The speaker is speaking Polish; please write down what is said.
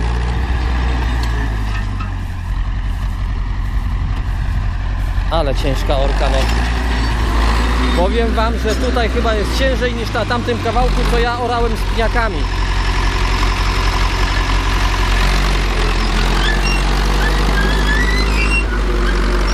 Ale ciężka orka, no. Powiem Wam, że tutaj chyba jest ciężej niż na tamtym kawałku, co ja orałem z pniakami.